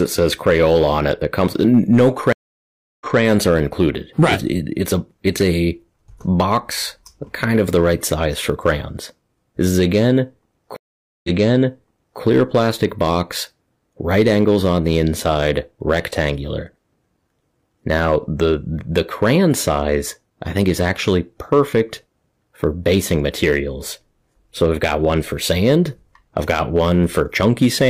that says Crayola on it. That comes. No crayons are included. Right. it's a it's a box kind of the right size for crayons. This is again clear plastic box, right angles on the inside, rectangular. Now the the crayon size I think is actually perfect for basing materials. So I've got one for sand, I've got one for chunky